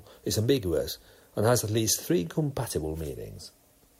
is ambiguous and has at least three incompatible meanings.